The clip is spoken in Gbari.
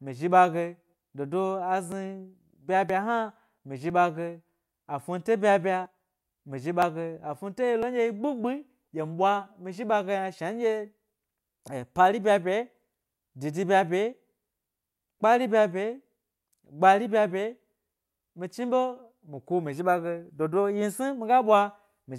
mi zhi ɓa ge, dodo azni bya bya hna mi zhi ɓa ge afnuntee bya bya mi zhi ɓa ge, afnunte yilo gbi gbi ɗye mi gba mi zhi ɓa ge shna nɗye, eh-pari bya bye didi bya bye kpari bya bye gbari bya bye mi chni ɓe mi ku mi zhi ɓa ge dodo wyinsni mi ga ɓwa mi